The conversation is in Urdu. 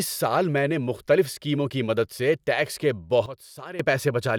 سال میں نے مختلف اسکیموں کی مدد سے ٹیکس کے بہت سارے پیسے بچا